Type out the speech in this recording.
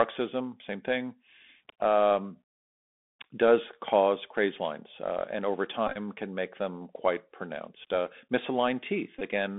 bruxism, same thing, um, does cause craze lines uh, and over time can make them quite pronounced. Uh, misaligned teeth, again,